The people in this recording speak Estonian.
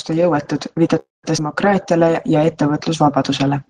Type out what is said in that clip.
vastu jõuetud, viidates demokraatiale ja ettevõtlusvabadusele.